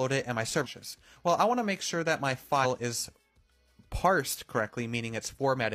it and my server crashes. Well, I want to make sure that my file is parsed correctly, meaning it's formatted